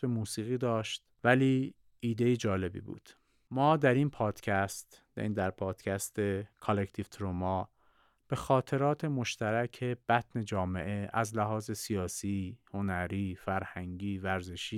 به موسیقی داشت ولی ایده جالبی بود ما در این پادکست در این در پادکست کالکتیو تروما به خاطرات مشترک بطن جامعه از لحاظ سیاسی، هنری، فرهنگی، ورزشی